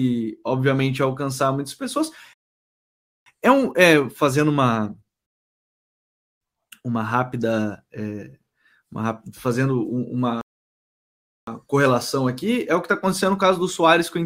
que, obviamente, alcançar muitas pessoas. É um, é, fazendo uma, uma rápida. É, uma, fazendo uma correlação aqui, é o que está acontecendo no caso do Soares com o